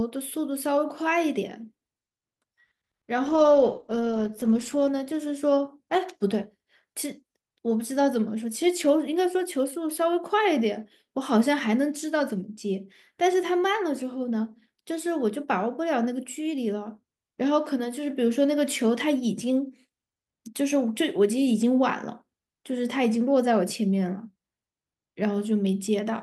的速度稍微快一点，然后呃，怎么说呢？就是说，哎，不对，其实我不知道怎么说。其实球应该说球速稍微快一点，我好像还能知道怎么接。但是它慢了之后呢，就是我就把握不了那个距离了。然后可能就是比如说那个球，它已经就是就我记得已经晚了，就是它已经落在我前面了，然后就没接到。